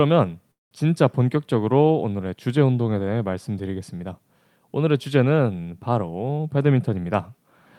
그러면 진짜 본격적으로 오늘의 주제 운동에 대해 말씀드리겠습니다. 오늘의 주제는 바로 배드민턴입니다.